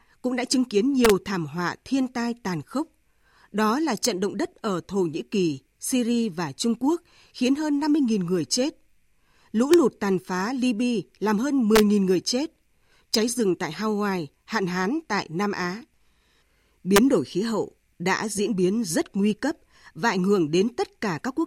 cũng đã chứng kiến nhiều thảm họa thiên tai tàn khốc. Đó là trận động đất ở Thổ Nhĩ Kỳ, Syria và Trung Quốc khiến hơn 50.000 người chết. Lũ lụt tàn phá Libya làm hơn 10.000 người chết. Cháy rừng tại Hawaii, hạn hán tại Nam Á. Biến đổi khí hậu đã diễn biến rất nguy cấp và ảnh hưởng đến tất cả các quốc